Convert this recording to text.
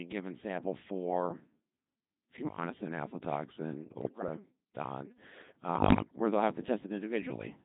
given sample for fumonisin, aflatoxin, okra, on, um, where they'll have to test it individually,